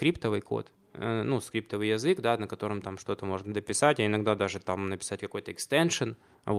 скриптовый код, э, ну, скриптовый язык, да, на котором там что-то можно дописать, а иногда даже там написать какой-то экстеншн, вот,